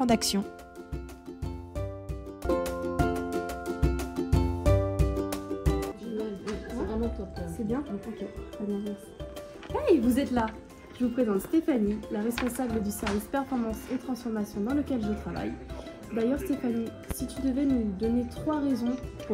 d'action. C'est bien Ok, Hey, vous êtes là Je vous présente Stéphanie, la responsable du service performance et transformation dans lequel je travaille. D'ailleurs Stéphanie, si tu devais nous donner trois raisons pour